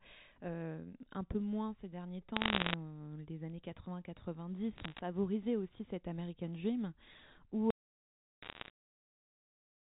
un peu moins ces derniers temps, mais les années 80-90 ont favorisé aussi cet American Dream, où